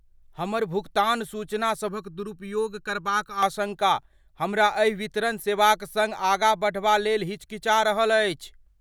हमर भुगतान सूचना सभक दुरुपयोग करबाक आशंका हमरा एहि वितरण सेवाक सङ्ग आगाँ बढ़बा लेल हिचकिचा रहल अछि।